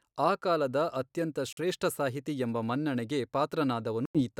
ಆ ಕಾಲದ ಅತ್ಯಂತ ಶ್ರೇಷ್ಠಸಾಹಿತಿ ಎಂಬ ಮನ್ನಣೆಗೆ ಪಾತ್ರನಾದವನು ಈತ.